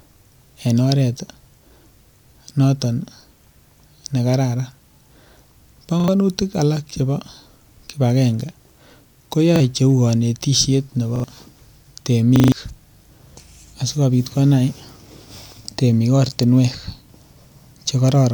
en oret noton nekararan bongonutik alak chebo kipagenge koyoei cheu kanetishet nebo temik asikobit konai temik ortinwek chekororon